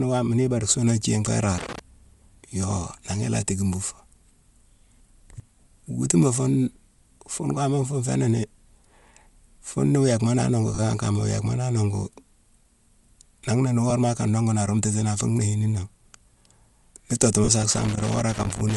ni wama ni ibade suunone thiigh fo irare, yoo nanghi ila téékine buu fo. Wuutuma fune, fune wama fune fé ni fune ni wéégma la anongu kan kama, wéégma nan nongu; nanghna ni worama akane nongu ni arumtatini a fu nhéyine ni nangh. Ni tottuma saa saame dorong worama akane fune